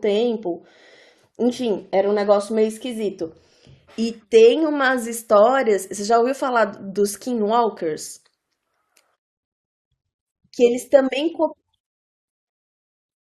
tempo. Enfim, era um negócio meio esquisito. E tem umas histórias, você já ouviu falar dos skinwalkers? Que eles também